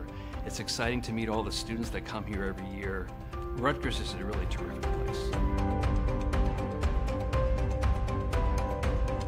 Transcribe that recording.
It's exciting to meet all the students that come here every year. Rutgers is a really terrific place.